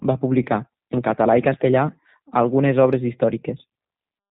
va publicar, en català i castellà, algunes obres històriques.